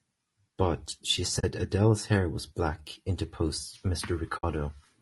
"But she said Adele's hair was black," interposed Mr. Ricardo.